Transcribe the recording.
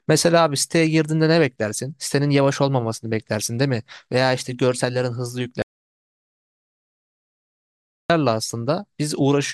Mesela abi siteye girdiğinde ne beklersin? Sitenin yavaş olmamasını beklersin değil mi? Veya işte görsellerin hızlı yüklenmesini detaylarla aslında biz